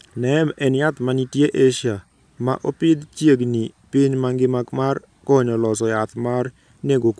neem en yath mantie asia, maa opidh chiegni piny mangima mar konyo loso yath mar nego